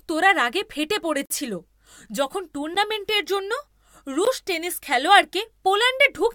ভক্তরা রাগে ফেটে পড়েছিল, যখন টুর্নামেন্টের জন্য রুশ টেনিস খেলোয়াড়কে পোল্যাণ্ডে ঢুকতে